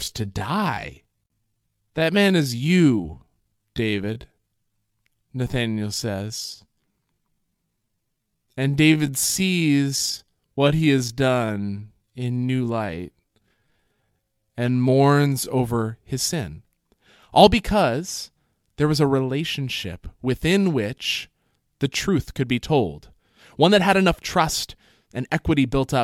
to die. That man is you, David, Nathaniel says. And David sees what he has done in new light and mourns over his sin. All because there was a relationship within which the truth could be told, one that had enough trust and equity built up